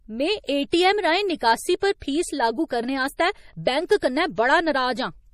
में एटीऐम्म राहें निकासी पर फीस लागू करने आस्तै बैंक कन्नै बड़ा नराज आं।